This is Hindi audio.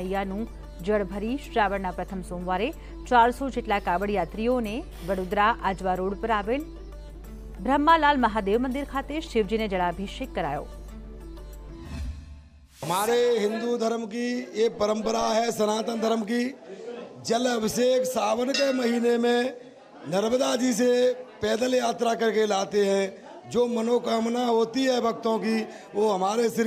મૈયાનું જળ ભરી શ્રાવણના પ્રથમ સોમવારે ચારસો જેટલા કાવડ યાત્રીઓને વડોદરા આજવા રોડ પર આવેલ બ્રહ્માલાલ મહાદેવ મંદિર ખાતે શિવજીને જળાભિષેક કરાયો हमारे हिंदू धर्म की ये परंपरा है सनातन धर्म की जल अभिषेक सावन के महीने में नर्मदा जी से पैदल यात्रा करके लाते हैं जो मनोकामना होती है भक्तों की वो हमारे श्री